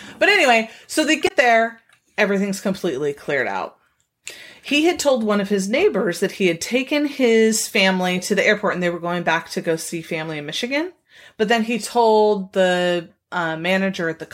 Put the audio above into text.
but anyway, so they get there, everything's completely cleared out. He had told one of his neighbors that he had taken his family to the airport and they were going back to go see family in Michigan. But then he told the uh, manager at the